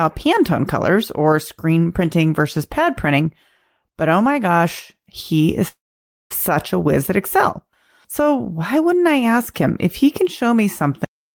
about Pantone colors or screen printing versus pad printing, but oh my gosh, he is such a whiz at Excel. So why wouldn't I ask him if he can show me something